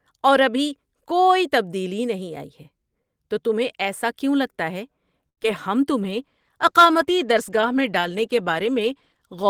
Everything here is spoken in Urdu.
اور ابھی کوئی تبدیلی نہیں آئی ہے، تو تمہیں ایسا کیوں لگتا ہے کہ ہم تمہیں اقامتی درس گاہ میں ڈالنے کے بارے میں